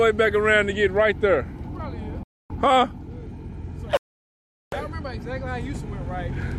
way back around to get right there. Huh? So I remember exactly how Houston went right.